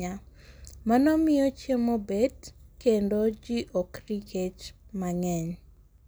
Mano miyo chiemo bet kendo jii okri kech mang'eny,